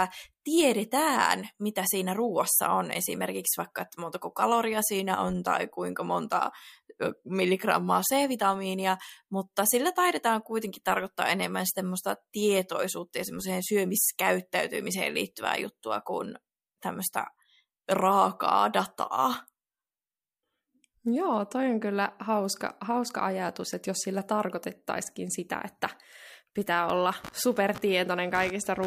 tiedetään, mitä siinä ruoassa on. Esimerkiksi vaikka, että montako kaloria siinä on tai kuinka monta milligrammaa C-vitamiinia, mutta sillä taidetaan kuitenkin tarkoittaa enemmän semmoista tietoisuutta ja semmoiseen syömiskäyttäytymiseen liittyvää juttua kuin tämmöistä raakaa dataa. Joo, toi on kyllä hauska, hauska ajatus, että jos sillä tarkoitettaisikin sitä, että pitää olla supertietoinen kaikista